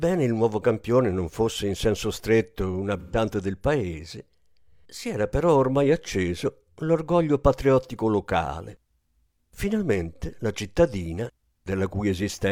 il nuovo campione non fosse in senso stretto un abitante del paese, si era però ormai acceso l'orgoglio patriottico locale. Finalmente la cittadina, della cui esistenza